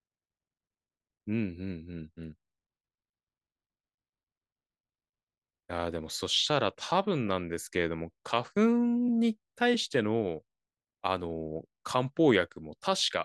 うんうんうんうん。ああ、でもそしたら多分なんですけれども、花粉に対してのあの、漢方薬も確か